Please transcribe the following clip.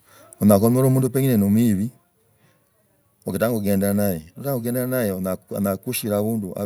Onyala konyora mundu pengine no omwibi ogata kuganda nnaye ogata kugenda nnaye anyara kushira abundu